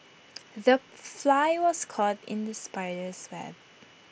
the fly was caught in the spider's web